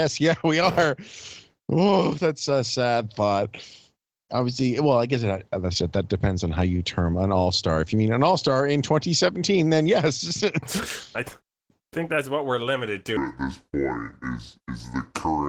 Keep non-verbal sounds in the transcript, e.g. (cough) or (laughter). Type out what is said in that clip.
guess, (laughs) yeah, we are. Oh, that's a sad thought. Obviously, well, I guess it, I said, That depends on how you term an all star. If you mean an all star in 2017, then yes. (laughs) I think that's what we're limited to at this point is is the current